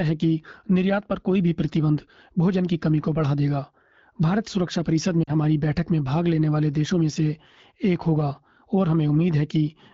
है कि निर्यात पर कोई भी प्रतिबंध भोजन की कमी को बढ़ा देगा भारत सुरक्षा परिषद में हमारी बैठक में भाग लेने वाले देशों में से एक होगा और हमें उम्मीद है कि